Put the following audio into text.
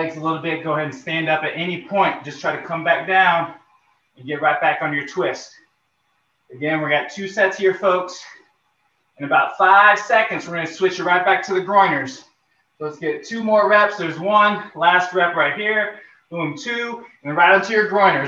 legs a little bit, go ahead and stand up at any point. Just try to come back down and get right back on your twist. Again, we got two sets here, folks. In about five seconds, we're gonna switch it right back to the groiners. Let's get two more reps. There's one, last rep right here. Boom, two, and right onto your groiners.